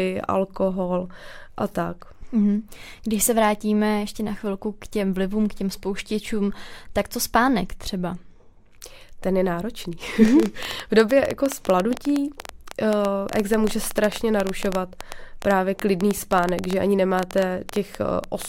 alkohol a tak. Mhm. Když se vrátíme ještě na chvilku k těm vlivům, k těm spouštěčům, tak co spánek třeba? Ten je náročný. Mhm. v době jako spladutí uh, eh, exém může strašně narušovat právě klidný spánek, že ani nemáte těch 8